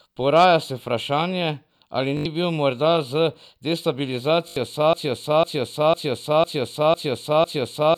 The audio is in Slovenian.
Poraja se vprašanje, ali bil morda z destabilizacijo Save